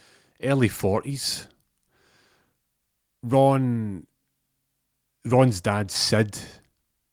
early 40s. Ron, Ron's dad, Sid,